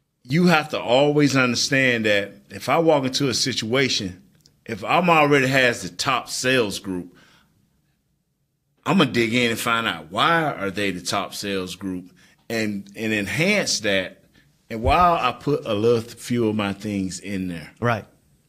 you have to always understand that if I walk into a situation, if I'm already has the top sales group, I'm gonna dig in and find out why are they the top sales group and and enhance that. And while I put a little few of my things in there, right?